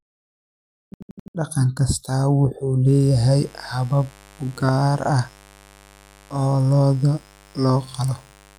Dhaqan kastaa wuxuu leeyahay habab u gaar ah oo lo'da loo qalo.